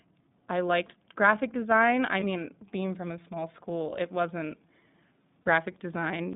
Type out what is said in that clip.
I liked graphic design. I mean, being from a small school, it wasn't graphic design